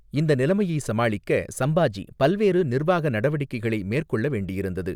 இந்த நிலைமையை சமாளிக்க சம்பாஜி பல்வேறு நிர்வாக நடவடிக்கைகளை மேற்கொள்ள வேண்டியிருந்தது.